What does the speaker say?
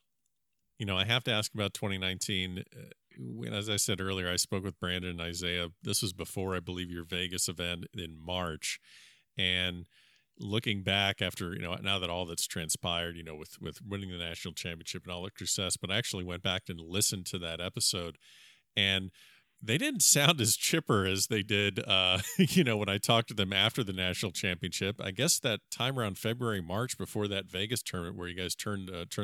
you know, I have to ask about 2019. Uh, when, as I said earlier, I spoke with Brandon and Isaiah. This was before, I believe, your Vegas event in March. And – looking back after you know now that all that's transpired you know with with winning the national championship and all that success but i actually went back and listened to that episode and they didn't sound as chipper as they did uh, you know when i talked to them after the national championship i guess that time around february march before that vegas tournament where you guys turned uh, turned